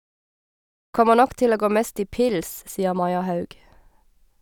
- Det kommer nok til å gå mest i pils, sier Maja Haug.